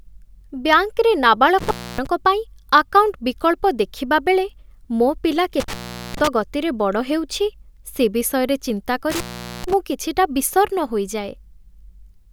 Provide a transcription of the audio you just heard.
ବ୍ୟାଙ୍କରେ ନାବାଳକମାନଙ୍କ ପାଇଁ ଆକାଉଣ୍ଟ ବିକଳ୍ପ ଦେଖିବାବେଳେ, ମୋ ପିଲା ଗତିରେ ବଡ଼ ହେଉଛି, ସେ ବିଷୟରେ ଚିନ୍ତା ମୁଁ କିଛିଟା ବିଷର୍ଣ୍ଣ ହୋଇଯାଏ।